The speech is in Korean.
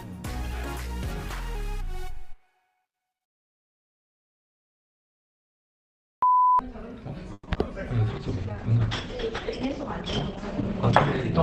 살짝 맵구나. 어? 아, 근데